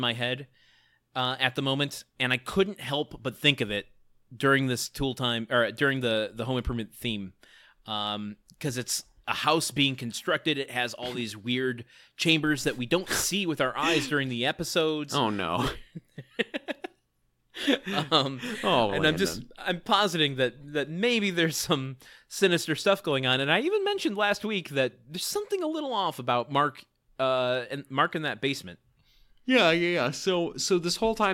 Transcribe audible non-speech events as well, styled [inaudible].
my head uh, at the moment. And I couldn't help but think of it during this tool time or during the, the home improvement theme. Because um, it's a house being constructed. It has all these weird chambers that we don't see with our eyes during the episodes. [laughs] Oh, no. [laughs] [laughs] um, oh, and Landon. I'm just I'm positing that that maybe there's some sinister stuff going on. And I even mentioned last week that there's something a little off about Mark uh, and Mark in that basement. Yeah, yeah, yeah. So, so this whole time